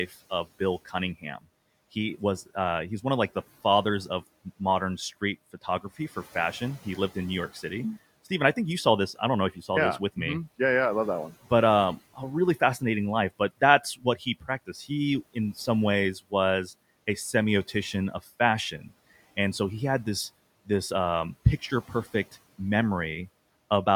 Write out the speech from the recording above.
of bill cunningham he was uh, he's one of like the fathers of modern street photography for fashion he lived in new york city mm-hmm. Stephen, I think you saw this. I don't know if you saw yeah. this with me. Mm-hmm. Yeah, yeah, I love that one. But um, a really fascinating life. But that's what he practiced. He, in some ways, was a semiotician of fashion and so he had this this um, picture perfect memory about